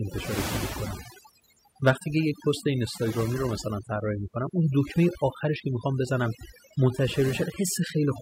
انتشار کلیک کنم وقتی که یک پست اینستاگرامی رو مثلا طراحی میکنم اون دکمه آخرش که میخوام بزنم منتشر بشه حس خیلی